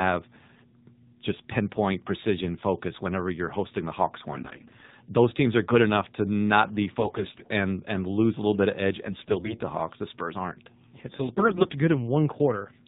have just pinpoint precision focus whenever you're hosting the Hawks one night. Those teams are good enough to not be focused and and lose a little bit of edge and still beat the Hawks. The Spurs aren't. Yeah, so Spurs looked good in one quarter,